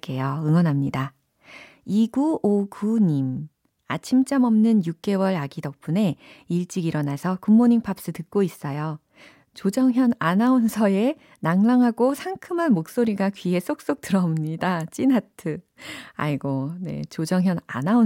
바랄게요. 응원합니다. 2959님. 아침잠 없는 6개월 아기 덕분에 일찍 일어나서 굿모닝 팝스 듣고 있어요. 조정현 아나운서의 낭랑하고 상큼한 목소리가 귀에 쏙쏙 들어옵니다. 찐하트. 아이고, 네. 조정현